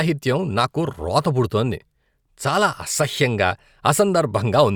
సాహిత్యం నాకు రోత పుడుతోంది. చాలా అసహ్యంగా, అసందర్భంగా ఉంది.